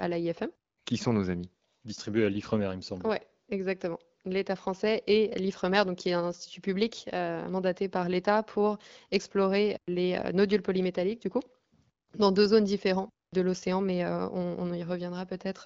l'AIFM. Qui sont nos amis Distribués à l'IFREMER, e e il me semble. Oui, exactement l'État français et l'IFREMER, donc qui est un institut public euh, mandaté par l'État pour explorer les euh, nodules polymétalliques, du coup, dans deux zones différentes de l'océan, mais euh, on, y reviendra peut-être